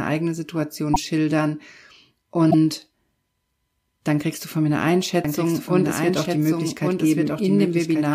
eigene Situation schildern. Und dann kriegst du von mir eine Einschätzung und es wird auch die Möglichkeit geben, in dem Webinar